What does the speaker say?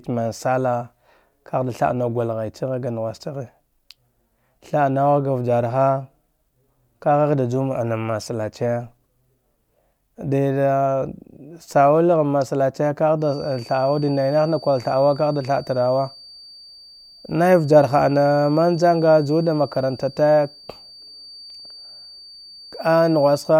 man sallah kagh da thaɗ nawa ga naghs ce ghe, dhaɗnawghga wujarha, ka-ghe da jum musalace de-da sawilghe “m” musalace kugh dae nay nahh kol thaɗawa kagh da thaɗtava wa nay wujarha ana mann janga juwa dan “m” makarantate a naghwaska